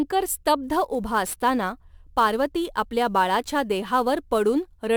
शंकर स्तब्ध उभा असताना पार्वती आपल्या बाळाच्या देहावर पडून